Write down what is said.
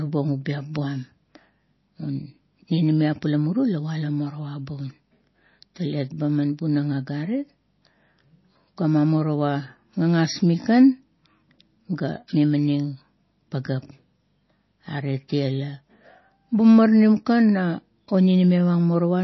buong ubiap buam, un ninimiap ula muru la walo morowa bun, talet meba man bunang agarit, ugama morowa gagas ming kan, ga mimanim pageap, agret tie, la. Bumamaranim kan na ninimiap ang morowa